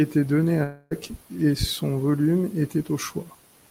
étaient données avec et son volume était au choix.